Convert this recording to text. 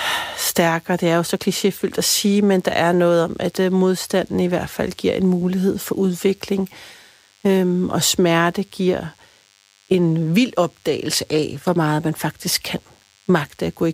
stærkere. Det er jo så klichéfyldt at sige, men der er noget om, at øh, modstanden i hvert fald giver en mulighed for udvikling, øhm, og smerte giver en vild opdagelse af, hvor meget man faktisk kan magte at gå